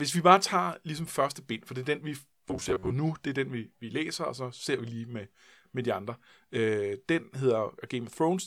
hvis vi bare tager ligesom første bind, for det er den, vi fokuserer på nu, det er den, vi, vi læser, og så ser vi lige med, med de andre. Øh, den hedder Game of Thrones,